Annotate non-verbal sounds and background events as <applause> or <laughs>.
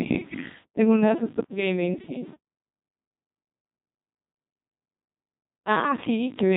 <laughs> Tengo un Asus Top Gaming, sí. Ah, ah, sí, qué